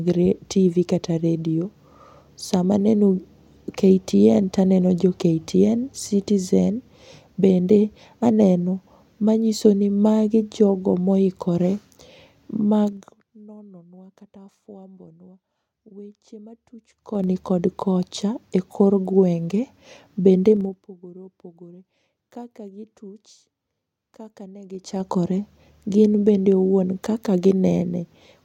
mag TV kata redio samaneno KTN taneno jo KTN,Citizen bende aneno manyisoni magi jogo moikore mag nononwa kata fuambo nwa weche matuch koni kod kocha e kor guenge bende mopogore opogore kaka gituch, kaka negichakore, gin bende owuon kaka ginene